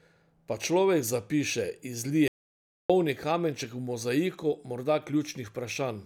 Pa človek zapiše, izlije, dopolni kamenček v mozaiku morda ključnih vprašanj.